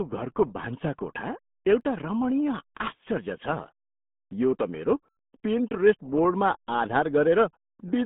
घरको भान्साकोठा एउटा रमणीय आश्चर्य छ, यो त मेरो पिन्टरेस्ट बोर्डमा आधार गरेर